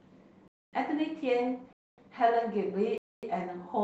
Anthony Then Helen Gilbey and Hon